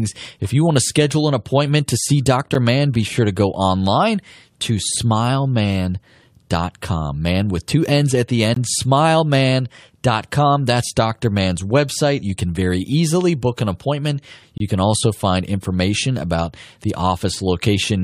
If you want to schedule an appointment to see Dr. Mann, be sure to go online to smilemann.com com Man with two N's at the end, smilemann.com. That's Dr. Mann's website. You can very easily book an appointment. You can also find information about the office location